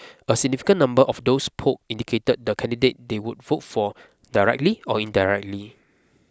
a significant number of those polled indicated the candidate they would vote for directly or indirectly